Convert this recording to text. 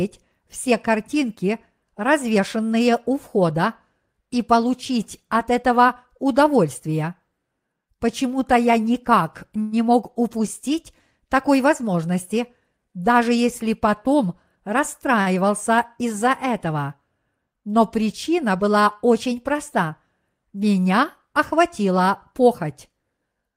все картинки, развешенные у входа – и получить от этого удовольствие. Почему-то я никак не мог упустить такой возможности, даже если потом расстраивался из-за этого. Но причина была очень проста. Меня охватила похоть.